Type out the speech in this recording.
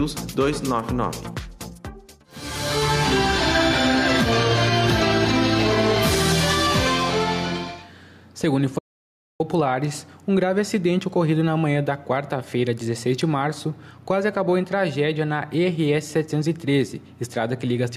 299. Segundo informações populares, um grave acidente ocorrido na manhã da quarta-feira, 16 de março, quase acabou em tragédia na RS 713, estrada que liga